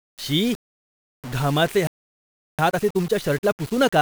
शी. घामाचे हात असे तुमच्या शर्टला पुसू नका.